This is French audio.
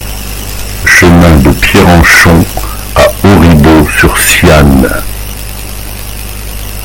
Chemin de Pierrenchon à Auribeau-sur-Siagne